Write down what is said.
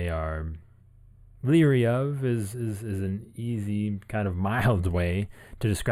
are leery of is is, is an easy kind of mild way to describe